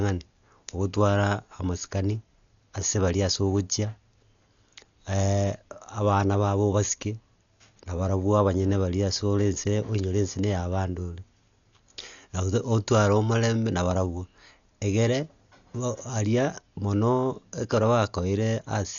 ogotwara amasikani ase bare ase ogochia abana babo obasike nabarabwo abanyene baria ase ore nse oinyore ense na eya abande ore. Nabuta otware omorembe nabarabwo egere, aria monoo ekero bakoire